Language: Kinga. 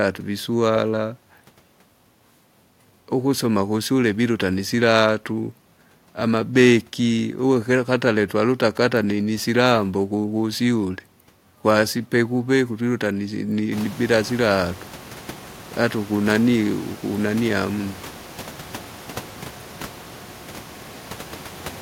viswala, ukusoma kusula biluta nisilatu, amabeki uwe kila katare twaluta katare akata ninisilambo kugusyule, kwasipekupeku twiluta nisi ninibila silatu, ata ukunani, ukunani hamna.